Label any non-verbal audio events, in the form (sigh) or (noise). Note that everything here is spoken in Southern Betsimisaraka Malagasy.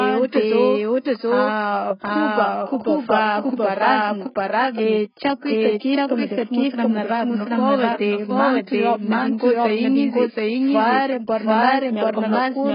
de ôhatra zao a (hesitation) koba koba va- koba ravina de tiako izy satria izy tonga de fonosina amin'ny ravigna foagna de magnitra ravigna lingôza igny izy; vary amboarina agnazy miaraka amin'ny akondro